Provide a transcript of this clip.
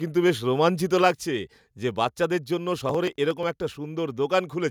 কিন্তু বেশ রোমাঞ্চিত লাগছে যে বাচ্চাদের জন্য শহরে এরকম একটা সুন্দর দোকান খুলেছে।